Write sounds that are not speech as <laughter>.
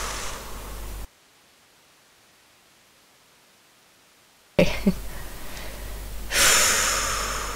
Okay. <laughs>